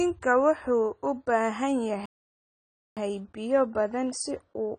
wuxuu u baahan yahay biyo badan si uu